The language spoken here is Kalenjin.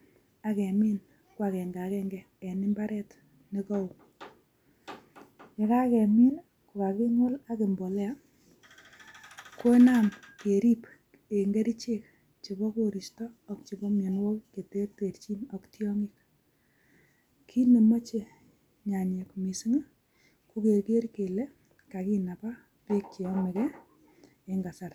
okinem kwagenge ageng'e en imbaret. Ye kakemin, kingol ak imbolea, konam kerip en kerchek chepo koristo, ak chepo mionwogik cherterchin. Kiit nemoche nyanyik mising, kokeker kele, kaginaga peek cheomege en kasarta